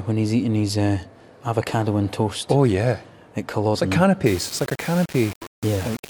when he's eating his uh, avocado and toast. Oh yeah, it Culloden. It's like canopies. It's like a canopy. Yeah, like